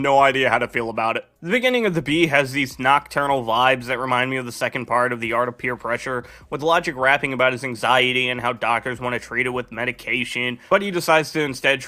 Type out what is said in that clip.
no idea how to feel about it. The beginning of The B has these nocturnal vibes that remind me of the second part of The Art of Peer Pressure, with Logic rapping about his anxiety and how doctors want to treat it with medication, but he decides to instead